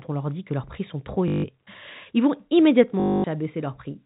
on leur dit que leurs prix sont trop élevés. Ils vont immédiatement chercher à baisser leurs prix